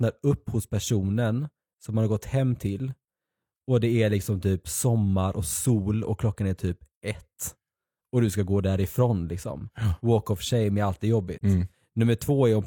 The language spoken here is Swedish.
upp hos personen som man har gått hem till och det är liksom typ sommar och sol och klockan är typ ett och du ska gå därifrån. Liksom. Walk of shame är alltid jobbigt. Mm. Nummer två är om